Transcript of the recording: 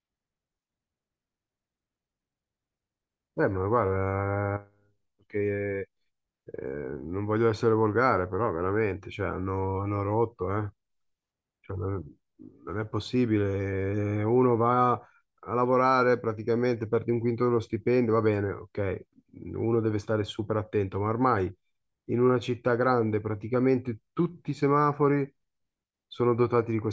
Eh, ma guarda, che eh, non voglio essere volgare, però veramente, cioè, hanno, hanno rotto, eh. Cioè, non non è possibile. Uno va a lavorare praticamente per un quinto dello stipendio, va bene, ok. Uno deve stare super attento, ma ormai in una città grande praticamente tutti i semafori. sono dotati di queste